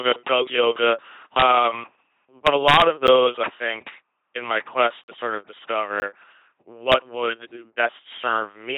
yoga, goat yoga. Um, but a lot of those, I think, in my quest to sort of discover what would best serve